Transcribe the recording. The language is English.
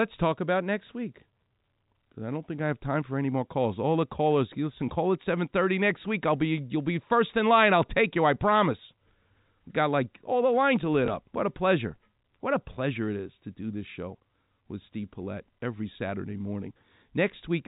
Let's talk about next week because I don't think I have time for any more calls. All the callers, listen, call at 7:30 next week. I'll be you'll be first in line. I'll take you, I promise. got like all the lines are lit up. What a pleasure. What a pleasure it is to do this show with Steve Paulette every Saturday morning. Next week